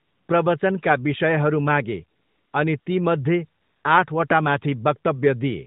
प्रवचनका विषयहरू मागे अनि तीमध्ये आठवटा माथि वक्तव्य दिए।